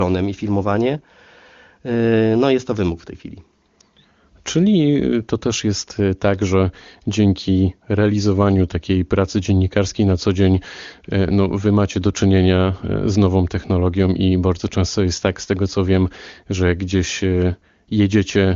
dronem i filmowanie. Y, no jest to wymóg w tej chwili. Czyli to też jest tak, że dzięki realizowaniu takiej pracy dziennikarskiej na co dzień, no, wy macie do czynienia z nową technologią i bardzo często jest tak, z tego co wiem, że gdzieś jedziecie